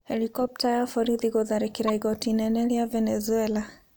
Helikopta ya borithi gũtharĩkĩra igooti inene rĩa Venezuela